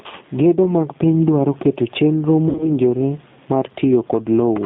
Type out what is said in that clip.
Gedo mag piny dwaro keto chenro mowinjore mar tiyo kod lowo.